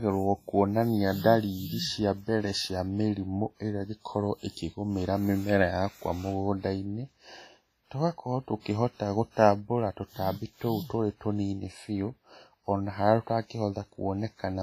kuonania ndariri cia mbere cia mĩrimũ ĩrĩa ĩngĩkorwo ĩkĩgũmĩra mĩmera yakwa mũgũnda-inĩ. Tũkahota gũkorwo tũgĩ tambũra tũtambi tũtũ tũrĩ tũ nini biũ ona harĩa tũtangĩhota kuoneka na